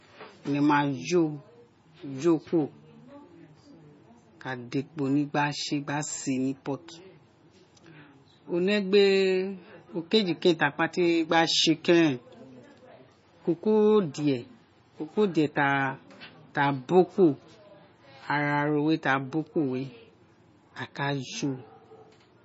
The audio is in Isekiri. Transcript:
ene ma jolo kuro ene ka da ekpo ni gba se una se ni pot o ne egbe oke ji ke ti a pa te ka se keren ikoko die ikoko die ta ta bo kuro ara no we ti a bo kuro we aka tie